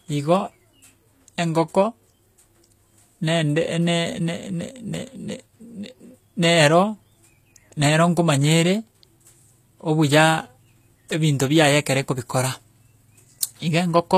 Igo engoko na ende na- na- na- na- na- naa- na ero, na ero nkomanya ere, obuya ebinto biaye ekera ekobikora. Iga engoko,